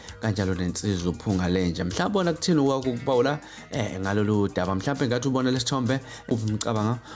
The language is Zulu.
kanjalo nensiza uphunga lenja mhlawumbe ona kuthini kwakho ukubawula um ngalolu daba mhlawumbe ngathi ubona lesithombe uphi umcabanga